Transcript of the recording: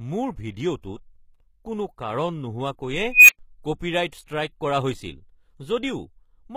মোৰ ভিডিঅ'টোত কোনো কাৰণ নোহোৱাকৈয়ে কপিৰাইট ষ্ট্ৰাইক কৰা হৈছিল, যদিও